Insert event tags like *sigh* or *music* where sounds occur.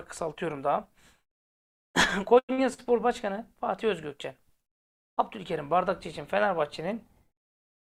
kısaltıyorum daha. *laughs* Konya Spor Başkanı Fatih Özgökçen, Abdülkerim Bardakçı için Fenerbahçe'nin